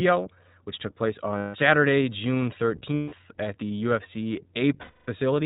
which took place on Saturday, June 13th at the UFC Apex facility